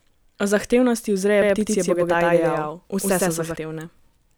O zahtevnosti vzreje ptic je Bogataj dejal: "Vse so zahtevne.